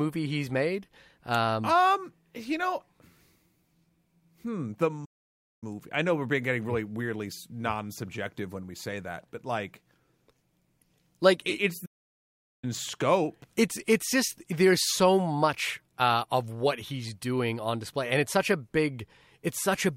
movie he's made. Um, um you know, hmm, the movie. I know we're being getting really weirdly non-subjective when we say that, but like, like it's the in scope. It's it's just there's so much uh, of what he's doing on display, and it's such a big it's such a